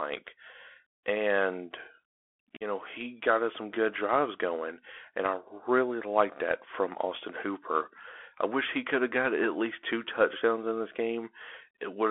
like. And you know, he got us some good drives going, and I really liked that from Austin Hooper. I wish he could have got at least two touchdowns in this game. It would